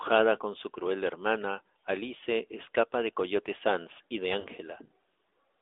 Enojada con su cruel hermana, Alice escapa de Coyote Sands y de Angela.